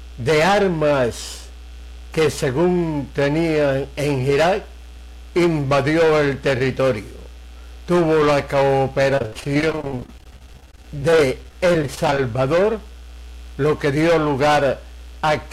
de armas que según tenían en Irak, invadió el territorio. Tuvo la cooperación de El Salvador, lo que dio lugar a